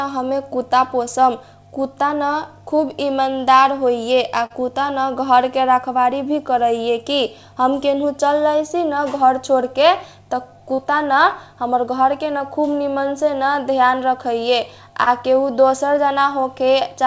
हमे न कुता पोसम कुता न खुब इमानदार होइए आ कुता न घर के रख बारी भी करइए कि। हम केनहु चल जाई सी न घर छोरके त कुता न हमर घरके खुब निमन्से न ध्यान रखैए। आ केहु दोसर जना होखे